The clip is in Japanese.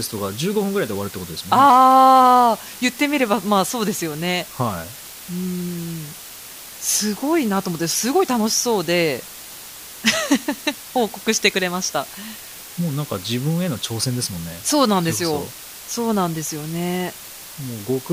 ストが15分ぐらいで終わるってことですもんね。ああ、言ってみれば、まあそうですよね。はい。うん。すごいなと思って、すごい楽しそうで、報告してくれました。もうなんか自分への挑戦ですもんね。そうなんですよ。そうなんですよね。もう悟空